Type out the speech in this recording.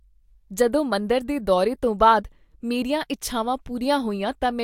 ਜਦੋਂ ਮੰਦਰ ਦੇ ਦੌਰੇ ਤੋਂ ਬਾਅਦ ਮੇਰੀਆਂ ਇੱਛਾਵਾਂ ਪੂਰੀਆਂ ਹੋਈਆਂ ਤਾਂ